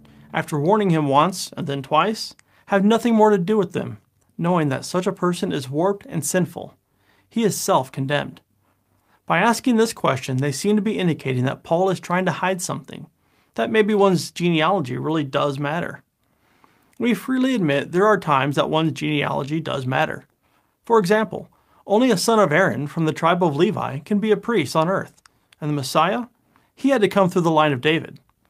after warning him once and then twice, have nothing more to do with them, knowing that such a person is warped and sinful. He is self condemned. By asking this question, they seem to be indicating that Paul is trying to hide something, that maybe one's genealogy really does matter we freely admit there are times that one's genealogy does matter. For example, only a son of Aaron from the tribe of Levi can be a priest on earth, and the Messiah? He had to come through the line of David.